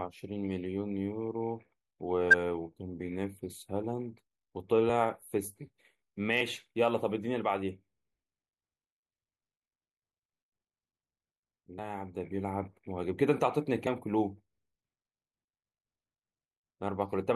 120 مليون يورو و... وكان بينافس هالاند وطلع فيستك ماشي يلا طب اديني اللي بعديه لا يا عم ده بيلعب مهاجم كده انت عطيتني كام كلو اربع كلو طب